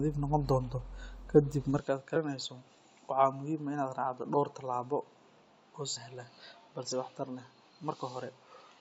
nadif noqoni donto, kadib markad karineyso waxa muhim ah inad racdo dor tilabo oo sahalan balse wax tar leh, marki hore